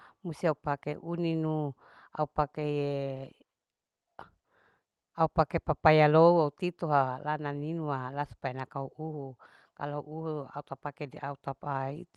musti au pake uninu au pake ye au pake papaya low au titoha rana ninua la supaya naka uhu kalau uhu auta pake de au ta paha